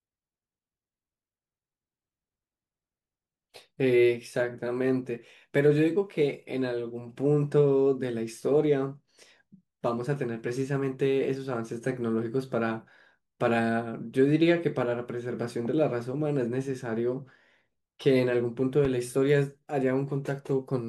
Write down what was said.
Eh, exactamente. Pero yo digo que en algún punto de la historia vamos a tener precisamente esos avances tecnológicos para, para, yo diría que para la preservación de la raza humana es necesario que en algún punto de la historia haya un contacto con,